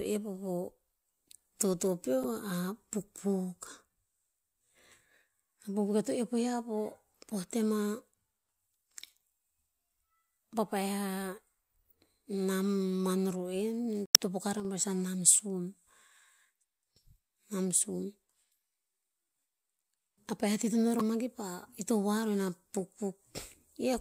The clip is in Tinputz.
ep o toto peo, a pukpuk. A pukpuk eo to ep o ya po, poh tem a, pa pa'eh a naman ru'en to pokah re boer sih a nam sum, nam sum. A pa'eh a ti to noh roh mah ki pah, ito hoa ro in a pukpuk. I he a